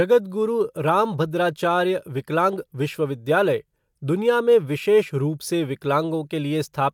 जगद्गुरु रामभद्राचार्य विकलांग विश्वविद्यालय दुनिया में विशेष रूप से विकलांगों के लिए स्थापित